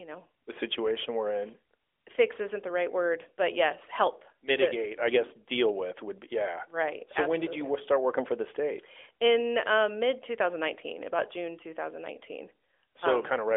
You know, the situation we're in fix isn't the right word, but yes, help. Mitigate, the, I guess, deal with would be, yeah. Right. So absolutely. when did you start working for the state? In um, mid 2019, about June 2019. So um, kind of right